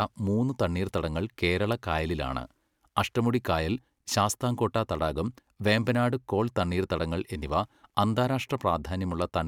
മൂന്ന് തണ്ണീർത്തടങ്ങൾ കേരള കായലിലാണ്, അഷ്ടമുടിക്കായൽ, ശാസ്താംകോട്ട തടാകം, വേമ്പനാട് കോൾ തണ്ണീർത്തടങ്ങൾ എന്നിവ അന്താരാഷ്ട്ര പ്രാധാന്യമുള്ള